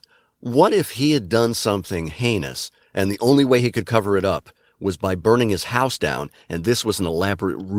What if he had done something heinous and the only way he could cover it up was by burning his house down and this was an elaborate